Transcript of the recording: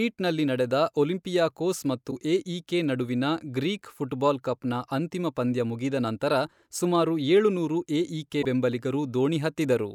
ಕ್ರೀಟ್ನಲ್ಲಿ ನಡೆದ ಒಲಿಂಪಿಯಾಕೋಸ್ ಮತ್ತು ಎಇಕೆ ನಡುವಿನ ಗ್ರೀಕ್ ಫುಟ್ಬಾಲ್ ಕಪ್ನ ಅಂತಿಮ ಪಂದ್ಯ ಮುಗಿದ ನಂತರ ಸುಮಾರು ಏಳುನೂರು ಎಇಕೆ ಬೆಂಬಲಿಗರು ದೋಣಿ ಹತ್ತಿದರು.